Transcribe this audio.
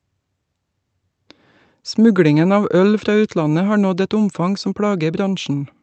Smuglingen av øl fra utlandet har nådd et omfang som plager bransjen.